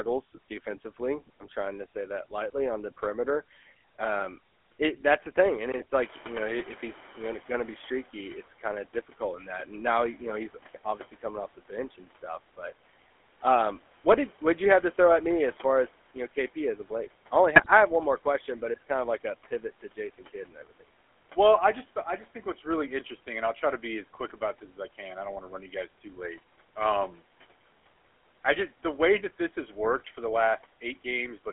struggles defensively. I'm trying to say that lightly on the perimeter. Um, it, that's the thing. And it's like, you know, if he's going to be streaky, it's kind of difficult in that. And now, you know, he's obviously coming off the bench and stuff. But um, what did would you have to throw at me as far as, you know, KP as of late? I only ha- I have one more question, but it's kind of like a pivot to Jason Kidd and everything. Well, I just I just think what's really interesting, and I'll try to be as quick about this as I can. I don't want to run you guys too late. Um, I just the way that this has worked for the last eight games, but